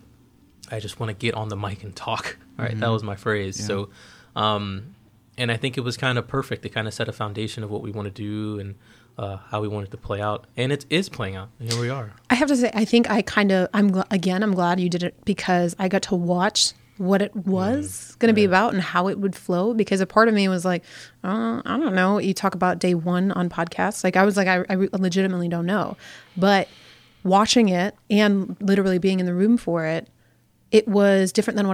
"I just want to get on the mic and talk." All right, mm-hmm. that was my phrase. Yeah. So, um, and I think it was kind of perfect. It kind of set a foundation of what we want to do and uh, how we want it to play out, and it is playing out. Here we are. I have to say, I think I kind of I'm gl- again I'm glad you did it because I got to watch what it mm-hmm. was mm, going right. to be about and how it would flow because a part of me was like uh, i don't know you talk about day one on podcasts like i was like I, I legitimately don't know but watching it and literally being in the room for it, it was different than what